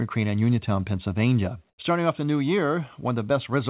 Macrina in Uniontown, Pennsylvania starting off the new year, one of the best